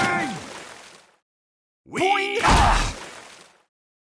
Boing!